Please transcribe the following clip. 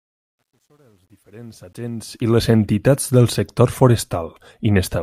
Assessora els diferents agents i les entitats del sector forestal i